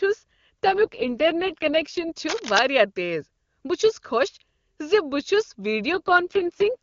چھس تمیُک internet connection چھ واریاہ تیز۔ بہٕ چھس خوش ز بہٕ چھس ویڈیو کانفرنسنگ